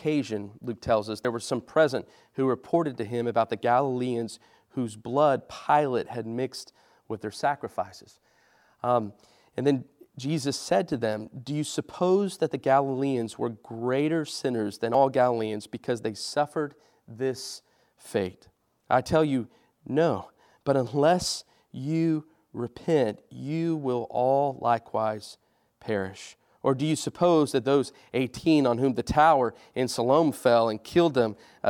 occasion, Luke tells us, there were some present who reported to him about the Galileans whose blood Pilate had mixed with their sacrifices. Um, and then Jesus said to them, Do you suppose that the Galileans were greater sinners than all Galileans because they suffered this fate. I tell you, no. But unless you repent, you will all likewise perish. Or do you suppose that those 18 on whom the tower in Siloam fell and killed them, uh,